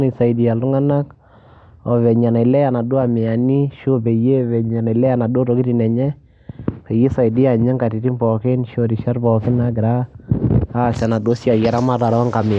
aisaidia iltunganak, venye nailea, inaduoo amiani, ashu peyie venye nailea inaduoo tokitin enye. peyie eisaidia ninye nkatitin pookin ashu aa rishat naagira aas enadduoo siai eramatare oo nkamiani.